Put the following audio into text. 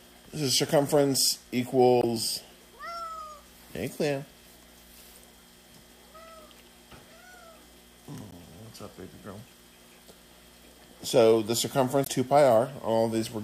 The circumference equals. Hey, Cleo What's up, baby girl? So the circumference 2 pi r. All these were